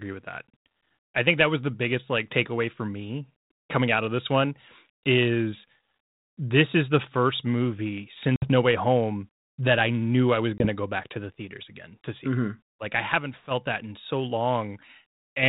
agree with that. I think that was the biggest like takeaway for me coming out of this one is this is the first movie since No Way Home that I knew I was going to go back to the theaters again to see. Mm-hmm. Like I haven't felt that in so long